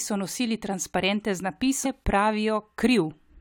so nosili transparente z napisom: pravijo kriv".